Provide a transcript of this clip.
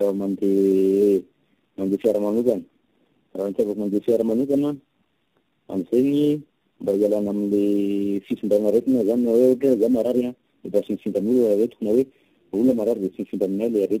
a mandeha, mandeha fiara manokana, ny itiavako mandeha fiara manokana am'zegny mba hialana amle fifindran'aretina zany raha hoe ohatra zaho marary an de mba sy mifindra amin'olona aretiko, na hoe olona marary de sy mifindra aminahy le aretiko